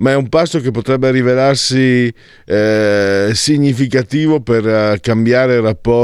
ma è un passo che potrebbe rivelarsi eh, significativo per eh, cambiare il